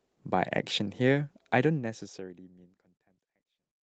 by action here I don't necessarily mean contempt action